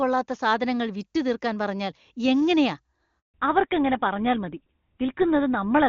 കൊള്ളാത്ത സാധനങ്ങൾ വിറ്റുതീർക്കാൻ പറഞ്ഞാൽ എങ്ങനെയാ? അവർക്കെങ്ങനെ പറഞ്ഞാൽ മതി, വിൽക്കുന്നത് നമ്മളല്ലേ!